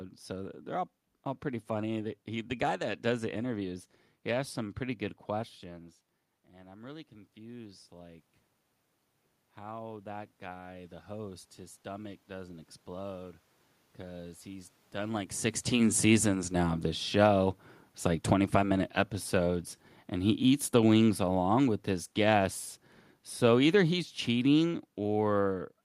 So they're all, all pretty funny. The, he, the guy that does the interviews, he asked some pretty good questions. And I'm really confused, like, how that guy, the host, his stomach doesn't explode because he's done like 16 seasons now of this show. It's like 25 minute episodes. And he eats the wings along with his guests so either he's cheating or